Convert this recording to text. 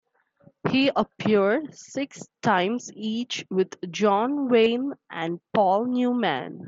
He appeared six times each with John Wayne and Paul Newman.